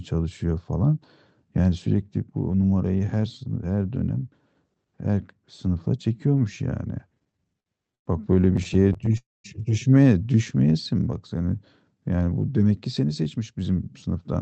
çalışıyor falan. Yani sürekli bu numarayı her sınıf, her dönem her sınıfa çekiyormuş yani. Bak böyle bir şeye düş, düşmeye düşmeyesin bak seni. Yani bu demek ki seni seçmiş bizim sınıftan.